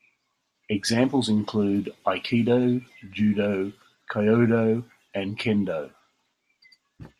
Examples include aikido, judo, kyudo, and kendo.